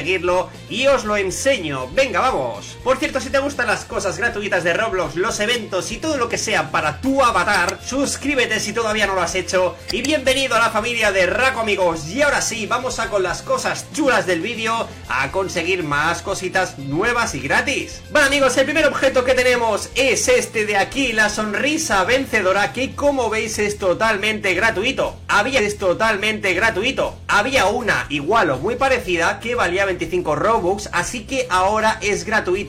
conseguirlo y os lo enseño. ¡Venga, vamos! Por cierto, si te gustan las cosas gratuitas de Roblox, los eventos y todo lo que sea para tu avatar, suscríbete si todavía no lo has hecho Y bienvenido a la familia de Raco amigos Y ahora sí, vamos a con las cosas chulas del vídeo A conseguir más cositas nuevas y gratis Bueno, amigos, el primer objeto que tenemos es este de aquí La sonrisa vencedora que como veis es totalmente gratuito Había una igual o muy parecida que valía 25 Robux Así que ahora es gratuita